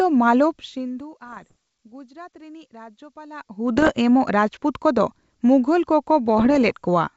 ᱢᱟᱞᱚᱵᱽ, ᱥᱤᱱᱫᱷᱩ ᱟᱨ ᱜᱩᱡᱽᱨᱟᱛ ᱨᱮᱱᱤᱡ ᱨᱟᱡᱽᱡᱚᱯᱟᱞ ᱟᱜ ᱦᱩᱫᱟᱹ ᱮᱢᱚᱜ ᱨᱟᱡᱯᱩᱛ ᱠᱚᱫᱚ ᱢᱩᱜᱷᱚᱞ ᱠᱚᱠᱚ ᱵᱚᱲᱦᱮ ᱞᱮᱫᱠᱚᱣᱟ ᱾